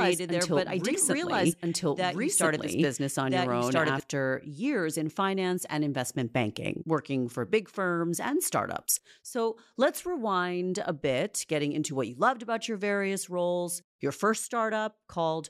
created there, but I didn't realize until recently that you started this business on your own after years in finance and investment banking, working for big firms and startups. So let's rewind a bit, getting into what you loved about your various roles, your first startup called